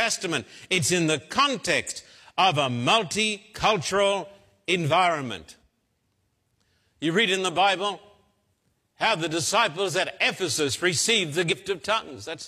Testament, it's in the context of a multicultural environment. You read in the Bible how the disciples at Ephesus received the gift of tongues. That's